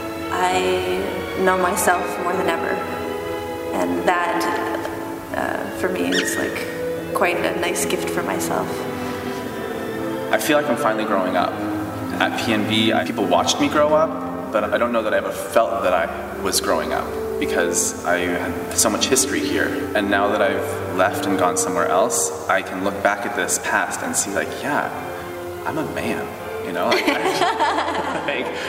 I know myself more than ever. And that, uh, for me, is like quite a nice gift for myself. I feel like I'm finally growing up. At PNB, I, people watched me grow up, but I don't know that I ever felt that I was growing up because I had so much history here. And now that I've left and gone somewhere else, I can look back at this past and see like, yeah, I'm a man. You know, like, I, like,